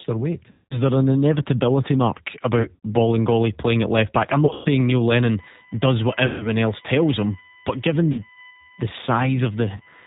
wait. there an inevitability mark about Ball playing at left back? I'm not saying Neil Lennon does what everyone else tells him, but given the the size of the